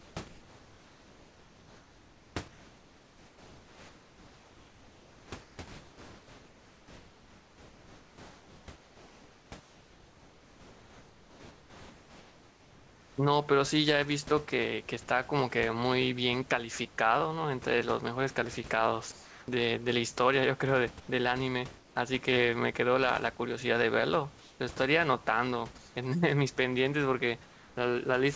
No, pero sí ya he visto que, que está como que muy bien calificado, ¿no? Entre los mejores calificados de, de la historia, yo creo, de- del anime. Así que me quedó la, la curiosidad de verlo. Lo estaría anotando en, en mis pendientes porque la, la lista